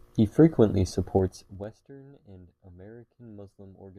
He frequently supports Western and American Muslim